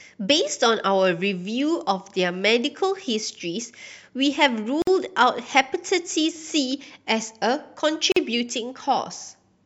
based on our review of their medical histories we have ruled out Hepatitis C as a contributing cause